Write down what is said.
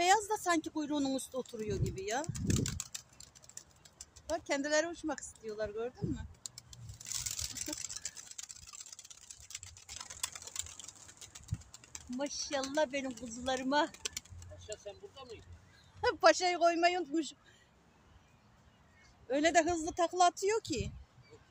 beyaz da sanki kuyruğunun üstü oturuyor gibi ya. Bak kendileri uçmak istiyorlar gördün mü? Maşallah benim kuzularıma. Paşa sen burada mıydın? Paşayı koymayı unutmuş. Öyle de hızlı takla atıyor ki.